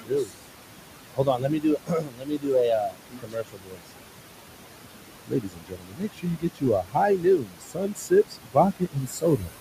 juice. Hold on, let me do let me do a uh, commercial. Commercial. voice. Go ahead. Ladies and gentlemen, make sure you get you a high noon sun sips vodka and soda